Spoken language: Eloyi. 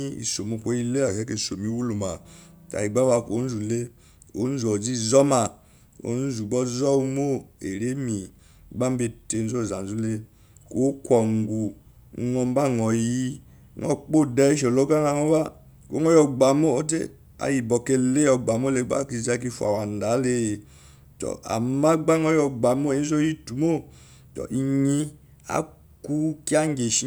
orgur koile akai kesome wúlúmá tai gba ba aku onzu le onzu uz ozoma onzu gba ozowu mo eranme gba embatezu ozanzule kowo kungo nyo mba nyo yi nyo kpode ishi ologanye moba ko nyo iyogbamo ozute iyi de eyogbamo le gba kize kifawandale ama gba nyo yogbaamo enzu oyitomo to iyen aku kiya ngi